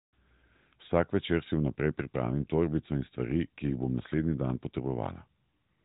Vsak večer si vnaprej pripravim torbico in stvari, ki jih bom naslednji dan potrebovala.